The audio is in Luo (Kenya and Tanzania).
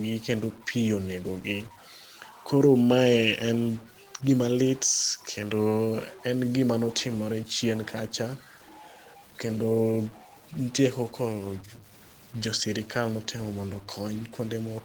gi kendo pii onego gi. Koro mae en gima lit kendo en gima notimore chien kacha kendo nitie kaka jo sirkal nokonyo mondo okony kuonde moko